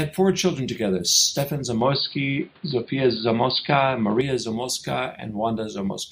had four children together: Stefan Zamoyski, Zofia Zamoyska, Maria Zamoyska and Wanda Zamoyska.